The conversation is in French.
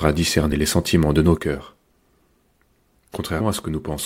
à discerner les sentiments de nos cœurs. Contrairement à ce que nous pensons,